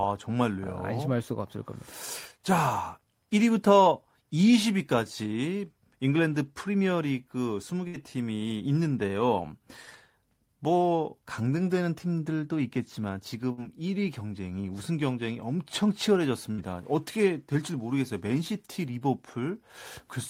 아, 정말로요. 아, 안심할 수가 없을 겁니다. 자, 1위부터 20위까지 잉글랜드 프리미어리그 20개 팀이 있는데요. 뭐 강등되는 팀들도 있겠지만 지금 1위 경쟁이 우승 경쟁이 엄청 치열해졌습니다. 어떻게 될지 모르겠어요. 맨시티, 리버풀